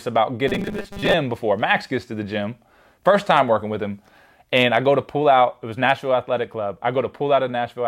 about getting to this gym before Max gets to the gym. First time working with him. And I go to pull out, it was Nashville Athletic Club. I go to pull out of Nashville